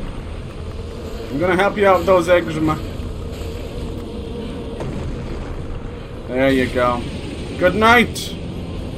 I'm gonna help you out with those eggs, There you go. Good night.